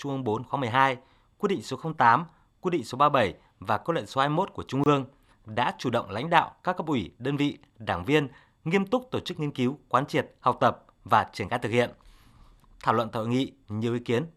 Trung ương 4 khóa 12, Quyết định số 08, Quyết định số 37 và quyết định số 21 của Trung ương – đã chủ động lãnh đạo các cấp ủy, đơn vị, đảng viên nghiêm túc tổ chức nghiên cứu, quán triệt, học tập và triển khai thực hiện. Thảo luận tại hội nghị, nhiều ý kiến